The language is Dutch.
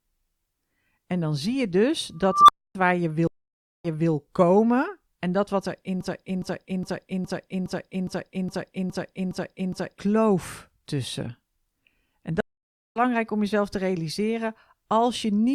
En dan zie je dus dat waar je wil komen en dat wat er in kloof tussen. En dat belangrijk om jezelf te realiseren. Als je